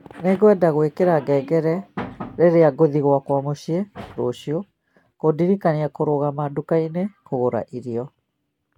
Nĩngwenda gwikira ngengere rĩrĩa ngũthiĩ gwakwa mũciĩ rũciũ, kũndirikania kũrũgama nduka-inĩ, kũgũra irio.